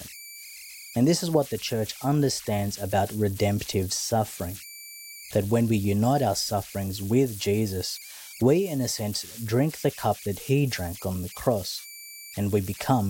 And this is what the church understands about redemptive suffering that when we unite our sufferings with Jesus, we, in a sense, drink the cup that he drank on the cross, and we become,